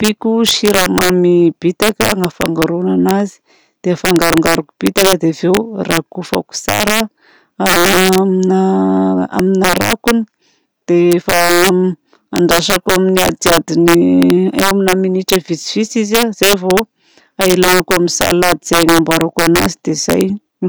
ampiako siramamy bitaka hanafangaroana anazy dia afangarongaroko bitaka dia avy eo rakofako amina rakony. Dia efa andrasako eo amin'ny adiadiny eo amina minitra vitsivitsy izy izay vao ahilagnako amin'ny salady izay anamboarako anazy. Dia izay ny